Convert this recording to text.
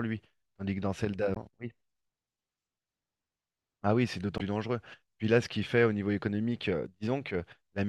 lui. Tandis que dans celle d'avant, oui, ah oui, c'est d'autant plus dangereux. Puis là, ce qu'il fait au niveau économique, euh, disons que